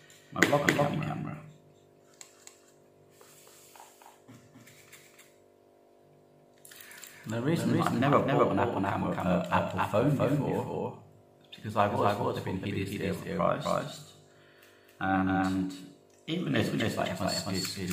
my vlogging camera. The reason I've never bought an Apple camera, uh, Apple phone before, is because I've always thought they've been hideously overpriced, and even this, which is like everyone is,